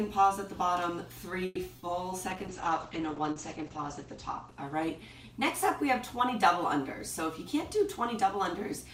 pause at the bottom, three full seconds up, and a one second pause at the top, all right? Next up, we have 20 double unders. So if you can't do 20 double unders